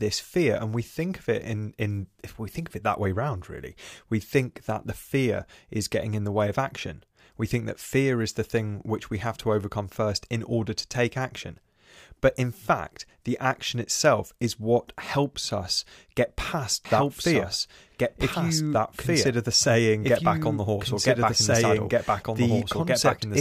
this fear. And we think of it in, in if we think of it that way round, really, we think that the fear is getting in the way of action. We think that fear is the thing which we have to overcome first in order to take action. But in fact, the action itself is what helps us get past that fear if you consider the saying, get back on the horse or get back in the saddle, the concept